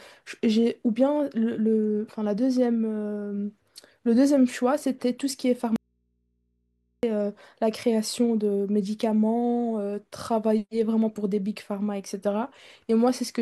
j'ai ou bien le, le- enfin la deuxième euh, le deuxième choix, c'était tout ce qui est euh, la création de médicaments, euh, travailler vraiment pour des big pharma, etc. Et moi, c'est ce que